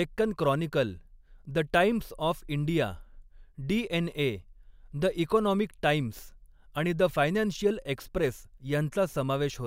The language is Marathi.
Deccan Chronicle, the Times of India, DNA, the Economic Times आणि द फायनान्शिअल एक्स्प्रेस यांचा समावेश